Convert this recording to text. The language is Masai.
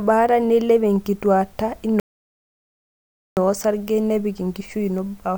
embaata, neilep enkuatata ino osarge nepik enkishui ino